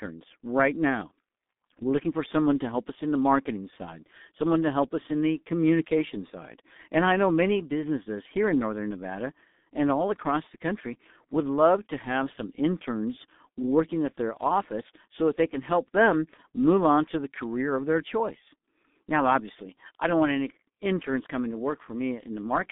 interns right now. We're looking for someone to help us in the marketing side, someone to help us in the communication side. And I know many businesses here in Northern Nevada and all across the country would love to have some interns working at their office so that they can help them move on to the career of their choice. Now, obviously, I don't want any interns coming to work for me in the marketing